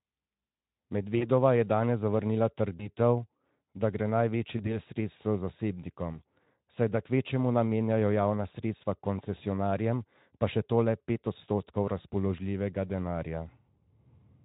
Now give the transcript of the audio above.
Medvedova je danes zavrnila trditev, da gre največji del sredstev zasebnikom, saj da kvečjemu namenjajo javna sredstva koncesionarjem, pa še to le pet odstotkov razpoložljivega denarja.